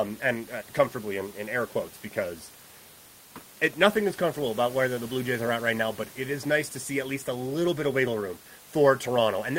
and uh, comfortably in, in air quotes because it, nothing is comfortable about where the, the Blue Jays are at right now, but it is nice to see at least a little bit of wiggle room for Toronto. And